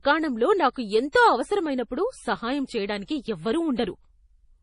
దుకాణంలో నాకు ఎంతో అవసరమైనప్పుడు సహాయం చేయడానికి ఎవరూ ఉండరు.